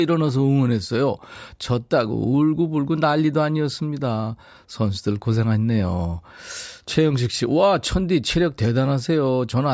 일어나서 응원했어요. 졌다고 울고불고 난리도 아니었습니다. 선수들 고생했네요. 최영식 씨. 와 천디 체력 대단하세요. 저는